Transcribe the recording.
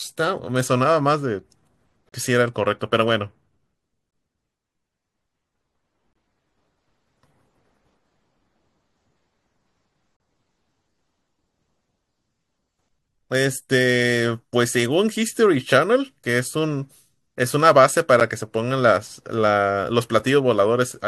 Georgetown. Me sonaba más de que si era el correcto, pero bueno. Este, pues según History Channel, que es un es una base para que se pongan las la- los platillos voladores